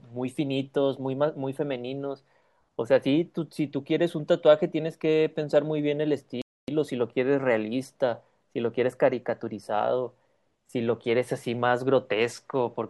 muy finitos, muy, ma- muy femeninos. O sea, sí, tú- si tú quieres un tatuaje, tienes que pensar muy bien el estilo, si lo quieres realista, si lo quieres caricaturizado, si lo quieres así más grotesco, porque